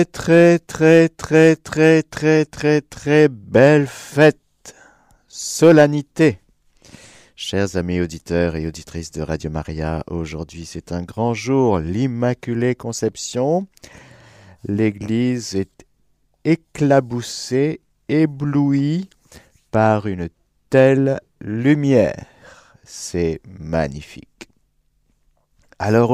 très très très très très très très belle fête, solennité. Chers amis auditeurs et auditrices de Radio Maria, aujourd'hui c'est un grand jour, l'Immaculée Conception. L'Église est éclaboussée, éblouie par une telle lumière. C'est magnifique. Alors